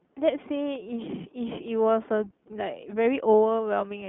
let's say if if it was a like overwhelming